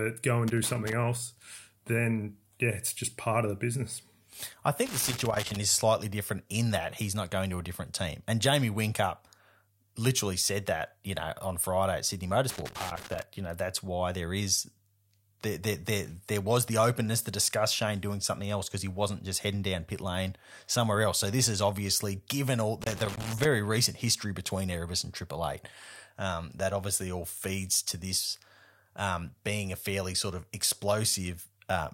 go and do something else, then yeah, it's just part of the business. I think the situation is slightly different in that he's not going to a different team. And Jamie Whincup literally said that, you know, on Friday at Sydney Motorsport Park that, you know, that's why there is there, there, there, there was the openness to discuss Shane doing something else because he wasn't just heading down pit lane somewhere else. So this is obviously given all the, the very recent history between Erebus and Triple Eight, um, that obviously all feeds to this um, being a fairly sort of explosive uh,